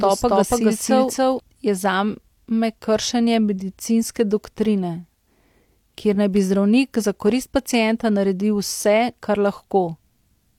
dostopa gasilcev je zame kršenje medicinske doktrine, kjer naj bi zdravnik za korist pacienta naredil vse, kar lahko.